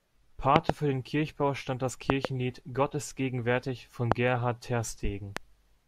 Pate für den Kirchbau stand das Kirchenlied „Gott ist gegenwärtig“ von Gerhard Tersteegen.